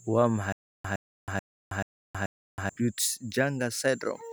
Waa maxay Peutz Jeghers syndrome?